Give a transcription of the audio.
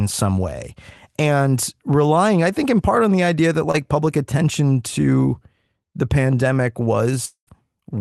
some way and relying i think in part on the idea that like public attention to the pandemic was